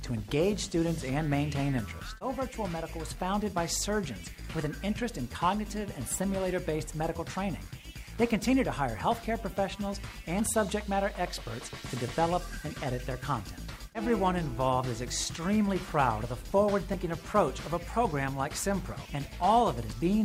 to engage students and maintain interest. O Virtual Medical was founded by surgeons with an interest in cognitive and simulator-based medical training. They continue to hire healthcare professionals and subject matter experts to develop and edit their content. Everyone involved is extremely proud of the forward-thinking approach of a program like SimPro, and all of it is being